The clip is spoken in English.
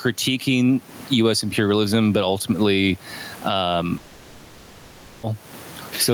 critiquing us imperialism but ultimately um, so